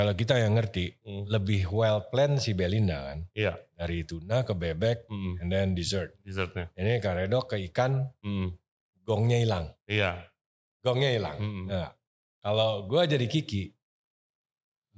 kalau kita yang ngerti hmm. lebih well planned si Belinda kan. Iya. Dari tuna ke bebek hmm. and then dessert. Dessertnya. Ini karedok ke ikan. Hmm. Gongnya hilang. Iya. Gongnya hilang. Hmm. Nah, kalau gue jadi Kiki